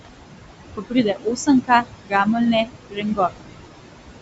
Ko pride osemka, Gameljne, grem gor.